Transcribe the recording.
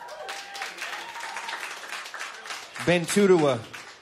Ben Turua